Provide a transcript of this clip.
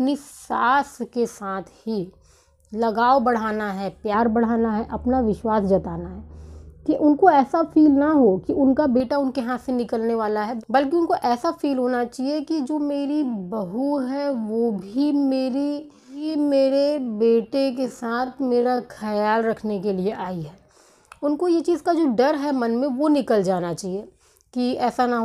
अपनी सास के साथ ही लगाव बढ़ाना है प्यार बढ़ाना है अपना विश्वास जताना है कि उनको ऐसा फील ना हो कि उनका बेटा उनके हाथ से निकलने वाला है बल्कि उनको ऐसा फील होना चाहिए कि जो मेरी बहू है वो भी मेरी ही मेरे बेटे के साथ मेरा ख्याल रखने के लिए आई है उनको ये चीज़ का जो डर है मन में वो निकल जाना चाहिए कि ऐसा ना हो